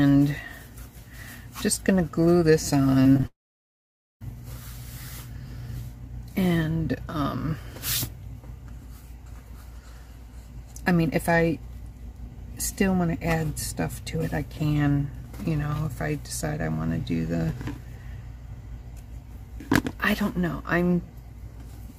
And I'm just going to glue this on. And, um, I mean, if I still want to add stuff to it, I can. You know, if I decide I want to do the... I don't know. I'm...